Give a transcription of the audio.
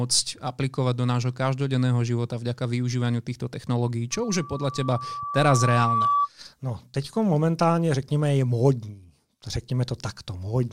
môcť aplikovať do nášho každodenného života vďaka využívaniu týchto technologií, čo už je podľa teba teraz reálne? No, teďko momentálně, řekněme, je módní. Řekněme to takto, módní